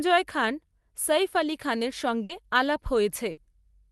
খান, সঈফ আলি খানের সঙ্গে আলাপ হয়েছে